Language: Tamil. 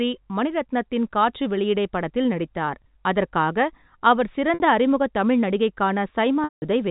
மணிரத்னத்தின் காற்று வெளியிடை படத்தில் நடித்தார், அதற்காக அவர் சிறந்த அறிமுக தமிழ் நடிகைக்கான சி.ஐ.எம்.ஏ விருதை